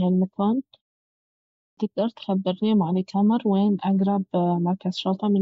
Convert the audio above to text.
هالمكان تقدر تخبرني ما عليك امر وين اقرب مركز شرطة